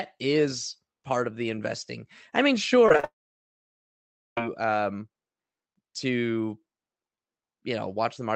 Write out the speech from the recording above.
that is part of the investing. I mean, sure, I have to um to you know watch the